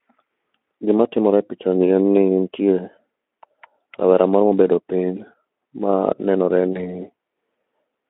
Gima timore e pichani en ni nitiere rawera moro mobedo piny ma nenore